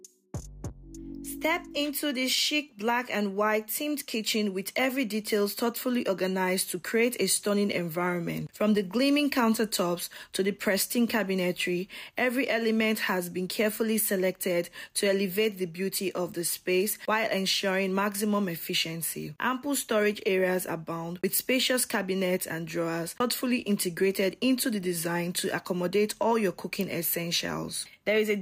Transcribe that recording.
Step into this chic black and white themed kitchen with every detail thoughtfully organized to create a stunning environment. From the gleaming countertops to the pristine cabinetry, every element has been carefully selected to elevate the beauty of the space while ensuring maximum efficiency. Ample storage areas abound with spacious cabinets and drawers thoughtfully integrated into the design to accommodate all your cooking essentials. There is a